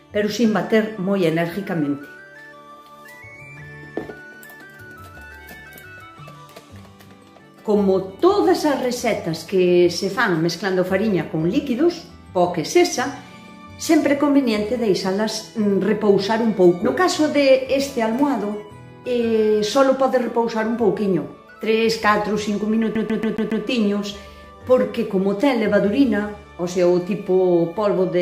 pero sin bater moi enérgicamente. Como todas as recetas que se fan mezclando fariña con líquidos, o que sexa, sempre é conveniente deixalas mm, repousar un pouco. No caso de este almohado, eh, solo pode repousar un pouquiño, 3, 4, 5 minutiños, porque como ten levadurina, o seu tipo polvo de,